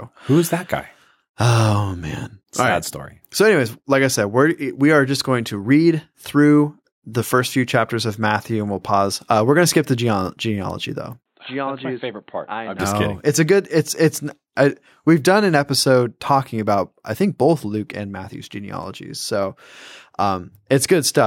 Who is that guy? Oh man, sad right. story. So, anyways, like I said, we're we are just going to read through the first few chapters of Matthew, and we'll pause. Uh, we're going to skip the genealogy though geology That's my is favorite part. I am just kidding. It's a good. It's it's. I, we've done an episode talking about I think both Luke and Matthew's genealogies. So um, it's good stuff,